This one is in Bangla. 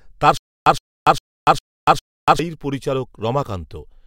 তার বাড়ির পরিচারক রমাকান্ত